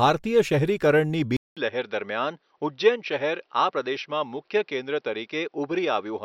ભારતીય શહેરીકરણની બીજી લહેર દરમિયાન ઉજ્જૈન શહેર આ પ્રદેશમાં મુખ્ય કેન્દ્ર તરીકે ઉભરી આવ્યું